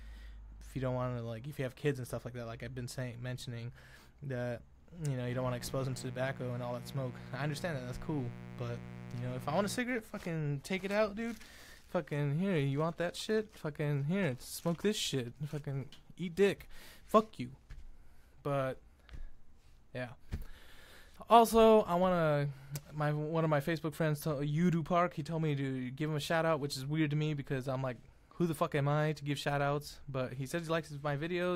if you don't want to like if you have kids and stuff like that like i've been saying mentioning that you know you don't want to expose them to tobacco and all that smoke i understand that that's cool but you know, if I want a cigarette, fucking take it out, dude. Fucking here, you want that shit? Fucking here, smoke this shit. Fucking eat dick. Fuck you. But yeah. Also, I want to my one of my Facebook friends, told Yoodoo Park, he told me to give him a shout out, which is weird to me because I'm like, who the fuck am I to give shout outs? But he said he likes my videos,